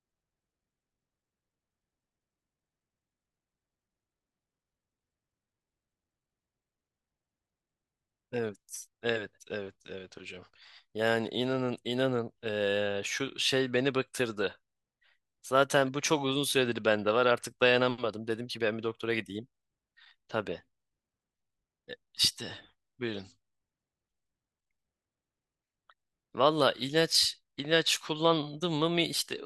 Evet. Evet, evet, evet hocam. Yani inanın, inanın eee, şu şey beni bıktırdı. Zaten bu çok uzun süredir bende var. Artık dayanamadım. Dedim ki ben bir doktora gideyim. Tabii. İşte buyurun. Valla ilaç ilaç kullandım mı mi işte